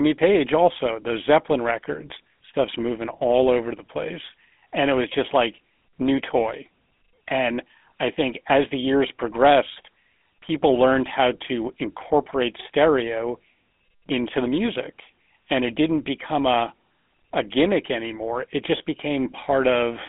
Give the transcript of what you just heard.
Page also, the Zeppelin records, stuff's moving all over the place. And it was just like new toy. And I think as the years progressed, people learned how to incorporate stereo into the music. And it didn't become a, a gimmick anymore. It just became part of